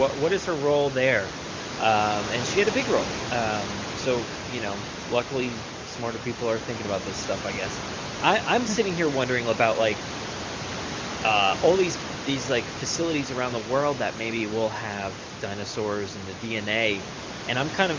what what is her role there? Um and she had a big role. Um so, you know, luckily smarter people are thinking about this stuff, I guess. I I'm sitting here wondering about like uh all these these like facilities around the world that maybe will have dinosaurs and the DNA and I'm kind